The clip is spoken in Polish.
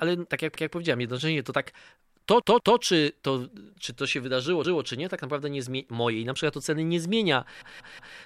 ale tak jak powiedziałem, jednocześnie to tak to czy, to, czy to się wydarzyło, czy nie, tak naprawdę nie zmieni, mojej na przykład oceny nie zmienia